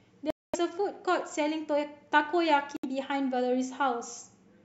there a food court selling Takoyaki behind Valorie's house